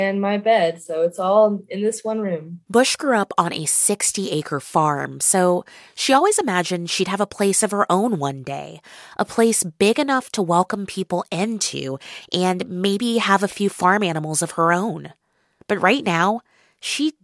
and my bed. So it's all in this one room. Bush grew up on a 60 acre farm, so she always imagined she'd have a place of her own one day, a place big enough to welcome people into and maybe have a few farm animals of her own. But right now, she